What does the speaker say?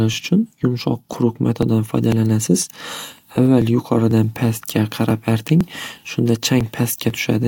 uchun yumshoq, quruq, matodan foydalanasiz. Avval yuqoridan pastga qarab arting! Shunda chang pastga tushadi.